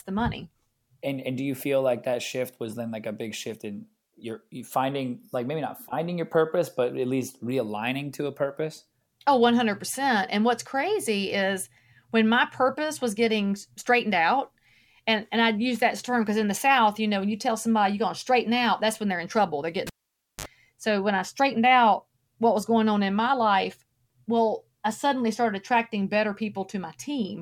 the money. And and do you feel like that shift was then like a big shift in you're you finding like maybe not finding your purpose, but at least realigning to a purpose. Oh, 100%. And what's crazy is when my purpose was getting straightened out, and, and I'd use that term because in the South, you know, when you tell somebody you're going to straighten out, that's when they're in trouble, they're getting So when I straightened out what was going on in my life, well, I suddenly started attracting better people to my team.